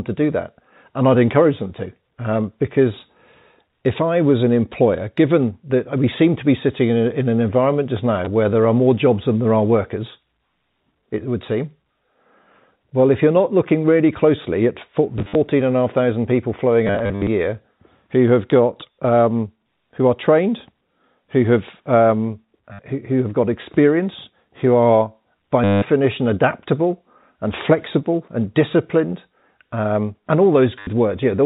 to do that, and I'd encourage them to um, because if I was an employer, given that we seem to be sitting in, a, in, an environment just now where there are more jobs than there are workers, it would seem. Well, if you're not looking really closely at the 14,500 people flowing out every year, who have got um, who are trained, who have um, who, who have got experience, who are by definition adaptable and flexible and disciplined, um, and all those good words. Yeah, all